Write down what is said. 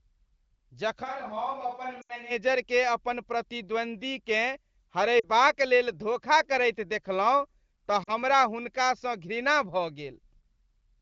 जखन हम अपन मैनेजरकेँ अपन प्रतिद्वन्दीकेँ हरयबाक लेल धोखा करैत देखलहुँ तऽ हमरा हुनकासँ घृणा भऽ गेल।